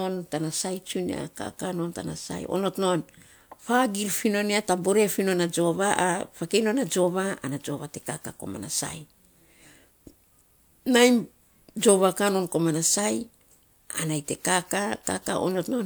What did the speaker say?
non tana sai tsunia. Kaka non tana sai onot non fagiir fiinon ya taabare fiinon a jiova fakei non a jiova ana jiova te kaka komana sainai jiova non koman na sai. Ana ayei te kaka kaka onot non